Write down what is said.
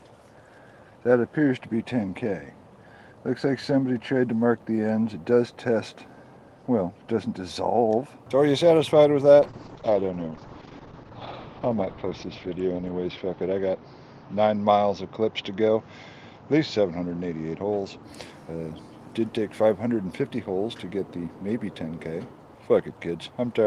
That appears to be 10K. Looks like somebody tried to mark the ends. It does test, well, it doesn't dissolve. So are you satisfied with that? I don't know. I might post this video anyways, fuck it. I got nine miles of clips to go, at least 788 holes. Uh, did take 550 holes to get the maybe 10K. Fuck it, kids. I'm tired